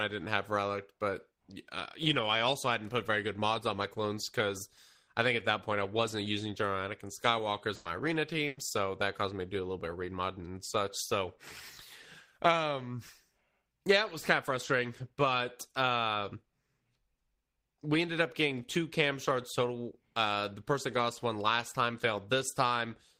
I didn't have relic, but uh, you know I also hadn't put very good mods on my clones because I think at that point I wasn't using General Anakin Skywalker as my arena team, so that caused me to do a little bit of raid modding and such. So, um, yeah, it was kind of frustrating, but um, uh, we ended up getting two KAM shards total uh, the person got us one last time failed this time.